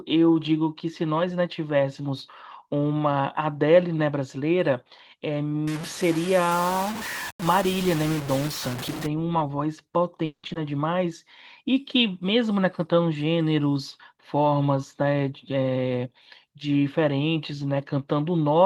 eu digo que se nós, né, tivéssemos uma Adele, né, brasileira, eh, seria a Marília, né, Mendonça, que tem uma voz potente, né, demais e que mesmo, né, cantando gêneros, formas, né, de- eh, diferentes, né, cantando notas,